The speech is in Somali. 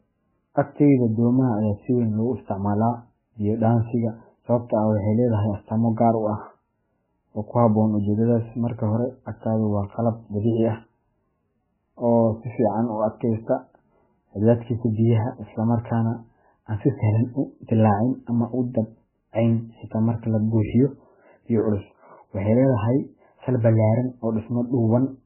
Agteyda domaha ayaa si weyn loogu isticmaalaa biyo dhaansiga sababtoo ah waxay leedahay astaamo gaar ah oo ku habboon ujeedadaas. Marka hore, agatadu waa qalab dabiici ah oo si fiican u adkaysata cadaadiska biyaha, isla markaana aan si sahlan u dillaacin ama u dabcayn xitaa marka la buuxiyo biyo culus. Waxay leedahay sal ballaaran iyo dhisme dhuuban